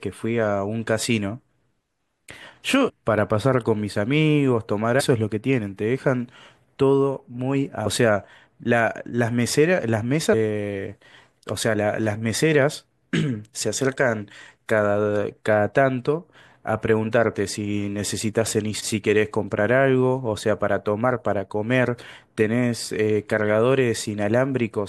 que fui a un casino. Yo, para pasar con mis amigos, tomar eso es lo que tienen. Te dejan todo muy a O sea, la, las meseras, las mesas, eh, o sea, la- las meseras se acercan cada, cada tanto a preguntarte si necesitas cenicero, si querés comprar algo, o sea, para tomar, para comer. Tenés eh, cargadores inalámbricos